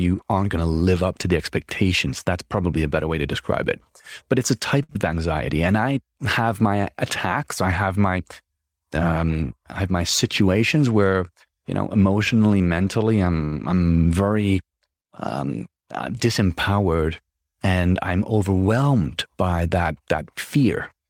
you aren't going to live up to the expectations. That's probably a better way to describe it. But it's a type of anxiety. And I have my attacks, I have my, um, I have my situations where, you know, emotionally, mentally, I'm, I'm very um, uh, disempowered and I'm overwhelmed by that, that fear,